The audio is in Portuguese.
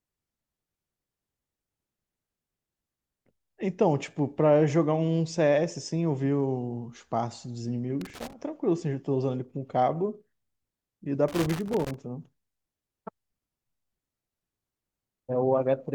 Então, tipo, pra jogar um CS, assim, ouvir os passos dos inimigos, tá tranquilo, assim, eu tô usando ele com cabo e dá pra ouvir de boa, então. É o h